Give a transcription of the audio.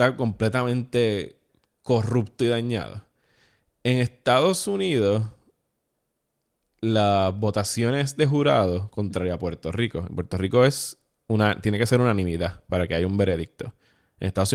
completamente corrupto y dañado? En Estados Unidos las votaciones de jurados contra a Puerto Rico. En Puerto Rico es una, tiene que ser unanimidad para que haya un veredicto. En Estados